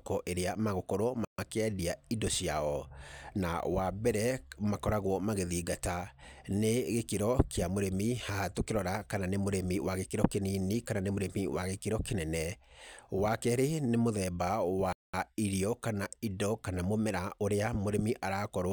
thoko ĩrĩa megũkorwo makĩendia indo ciao, na wa mbere makoragwo magĩthingata nĩ gĩkĩro kĩa mũrĩmi haha tũkĩrorakana nĩ mũrĩmi wa gĩkĩro kĩnini, kana nĩ mũrĩmi wa gĩkĩro kĩnene, wa kerĩ nĩ mũthemba wa irio, kana indo kana mũmera ũrĩa mũrĩmi arakorwo